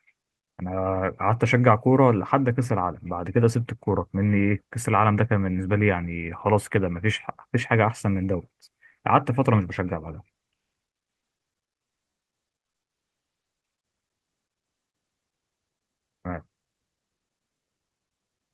انا قعدت اشجع كوره لحد كاس العالم بعد كده سبت الكوره كمني ايه كاس العالم ده كان بالنسبه لي يعني خلاص كده مفيش مفيش حاجه احسن من دوت قعدت فتره مش بشجع بعدها تمام